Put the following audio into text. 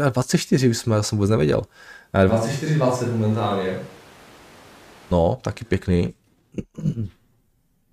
24 už jsme, jsem vůbec nevěděl. 24-20 momentálně. No, taky pěkný.